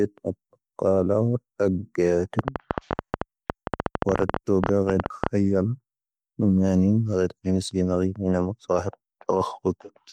ⵀⵉⵜⵉ ⵣⴰⵏⴰⵣⵍⴰ